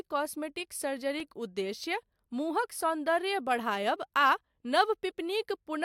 cosmetic सर्जरीक उद्देश्य मुँहक सौन्दर्य बढ़ायब आ नव पीपनीक